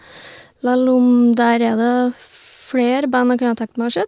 Lell om der er det flere band jeg kunne ha tenkt meg å sett.